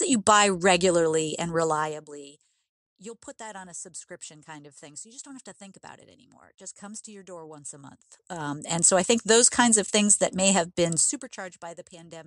that you buy regularly and reliably you'll put that on a subscription kind of thing. So you just don't have to think about it anymore. It just comes to your door once a month. Um, and so I think those kinds of things that may have been supercharged by the pandemic